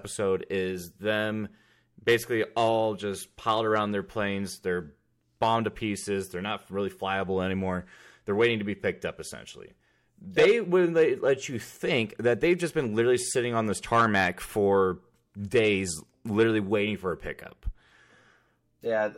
episode is them basically all just piled around their planes. They're bombed to pieces. They're not really flyable anymore. They're waiting to be picked up essentially. They yep. would they let you think that they've just been literally sitting on this tarmac for days, literally waiting for a pickup. Yeah,